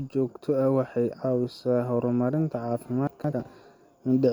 joogto ah waxay caawisaa horumarinta caafimaadka mindhicirka.